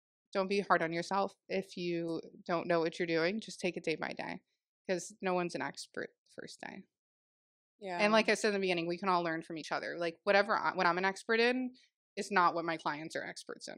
don't be hard on yourself if you don't know what you're doing. Just take it day by day because no one's an expert the first day. Yeah. And like I said in the beginning, we can all learn from each other. Like whatever I, when I'm an expert in is not what my clients are experts in